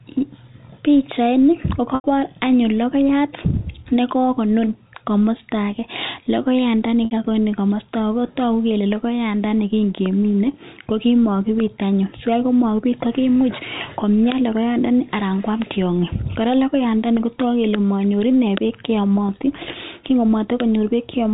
Pichaini kokoboor anyun logoiyaat, nekokonuun komostoo age, logoyandani kakonun komoosto age kotoogu kele logoyaandani kin kemine ko kimakibiit anyun. Kimakibiit anyun akimuch komian logoyaandani anan kwaam tiongiik. Kora logoyandani kotoogu kele monyoor ine beek cheomotin, kin komotokonyoor beek che